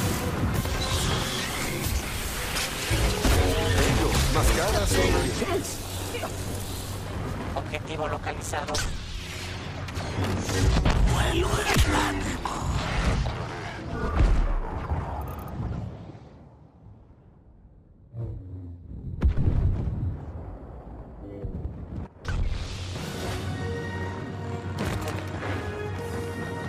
Objetivo localizado. Vuelo